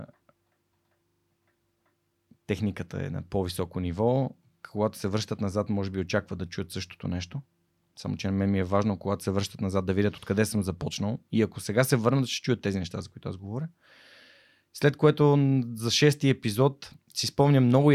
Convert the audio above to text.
техниката е на по-високо ниво, когато се връщат назад, може би очакват да чуят същото нещо. Само, че на мен ми е важно, когато се връщат назад, да видят откъде съм започнал. И ако сега се върнат, ще чуят тези неща, за които аз говоря. След което за шести епизод си спомням много